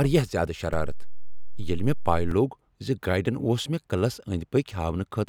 واریاہ زیادٕ شرارت ییٚلہ مےٚ پَے لوٚگ ز گائیڈن اوس مےٚ قلعس أنٛدۍ پٔکۍ ہاونہٕ خٲطرٕ